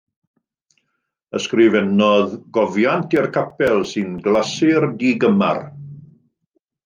Ysgrifennodd gofiant i'r capel sy'n glasur digymar.